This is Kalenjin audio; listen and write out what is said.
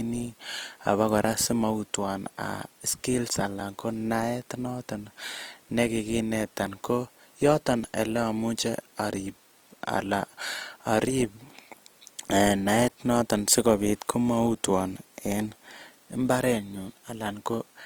abo kora si amautwa skills notok ne kikineta koyoton ele amuche arip. Ala arip naet noton sikobit komautwan en mbarenyu anan ko